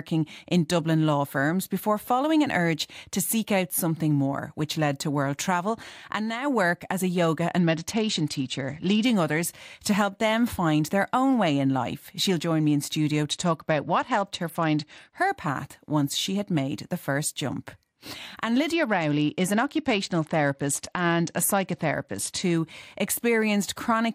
working in Dublin law firms before following an urge to seek out something more, which led to world travel and now work as a yoga and meditation teacher, leading others to help them find their own way in life. She'll join me in studio to talk about what helped her find her path once she had made the first jump. And Lydia Rowley is an occupational therapist and a psychotherapist who experienced chronic